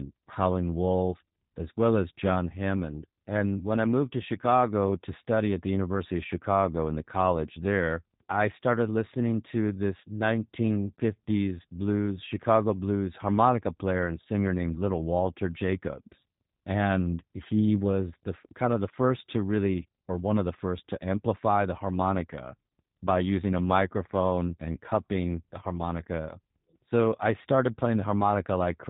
Howlin' Wolf, as well as John Hammond. And when I moved to Chicago to study at the University of Chicago in the college there, I started listening to this 1950s blues, Chicago blues harmonica player and singer named Little Walter Jacobs. And he was the kind of the first to really, or one of the first to amplify the harmonica by using a microphone and cupping the harmonica. So I started playing the harmonica like